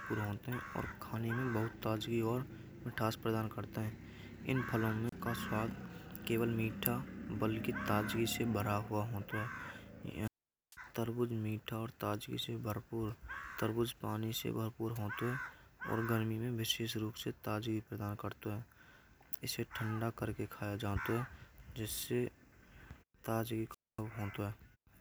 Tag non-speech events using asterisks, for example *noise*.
भरपूर होते हैं। और खाने में बहुत ताज़गी और मिठास प्रदान करता है। इन्हें फलां में का स्वाद केवल मीठा बल की ताज़गी से भरा हुआ होता है। तरबूज मीठा और ताज़ किसे भरपूर तरबूज पानी से भरपूर *noise* होता है। और गर्मी में विशेष रूप से ताज़गी प्रदान करता है। इसे ठंडा करके खायो जातो है। जिसे ताज़गी अनुभव होता है।